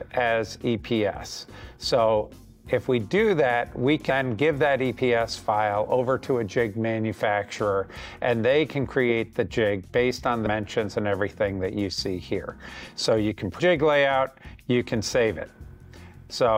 as EPS. So if we do that, we can then give that EPS file over to a jig manufacturer and they can create the jig based on the dimensions and everything that you see here. So you can print jig layout, you can save it. So